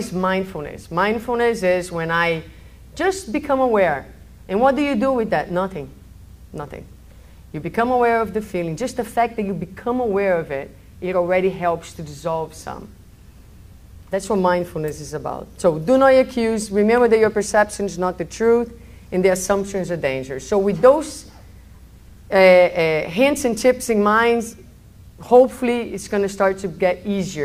is mindfulness? Mindfulness is when I just become aware and what do you do with that? Nothing. Nothing. You become aware of the feeling. Just the fact that you become aware of it, it already helps to dissolve some. That's what mindfulness is about. So do not accuse. Remember that your perception is not the truth, and the assumptions are dangerous. So with those uh, uh, hints and tips in mind, hopefully it's going to start to get easier